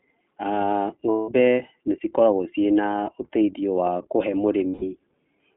Ah ng'ombe nĩ cikoragwo cirĩ na ũteithio wa kũhe mũrĩmi